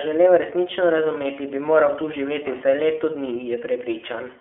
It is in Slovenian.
želel resnično razumeti, bi moral tu živeti vsaj leto dni, je prepričan.